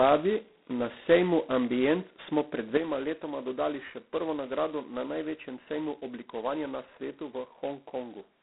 Nagradi na sejmu Ambient smo pred dvema letoma dodali še prvo nagrado na največjem sejmu oblikovanja na svetu v Hong Kongu.